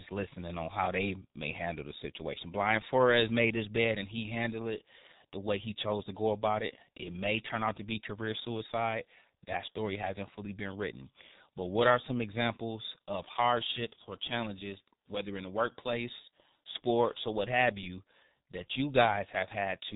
listening on how they may handle the situation. Brian Flores made his bed and he handled it the way he chose to go about it. It may turn out to be career suicide. That story hasn't fully been written. But what are some examples of hardships or challenges, whether in the workplace, sports, or what have you, that you guys have had